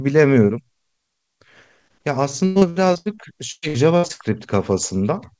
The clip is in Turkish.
bilemiyorum. Ya aslında o birazcık şey JavaScript kafasında.